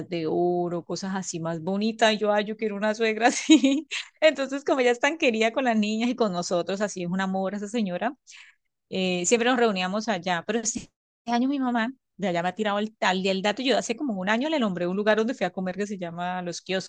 de oro, cosas así más bonitas. Y yo, ay, yo quiero una suegra así. Entonces, como ella es tan querida con las niñas y con nosotros, así es un amor esa señora eh, siempre nos reuníamos allá, pero este año mi mamá de allá me ha tirado el tal y el dato. Yo hace como un año le nombré un lugar donde fui a comer que se llama Los